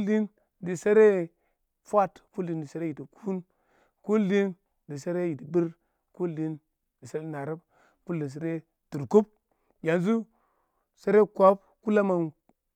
dɪɪn dɪ sheren fwaad, kʊl dɪɪn dɪ sheran fwaəd, kʊl dɪɪn dɪ shara yidi kuun kʊl dɪɪn dɪ shera yidi biir kʊl dɪɪn dɪ shara narɪb, kʊl dɪɪn dɪ shɪdo tʊrkʊb kʊl kib a mangim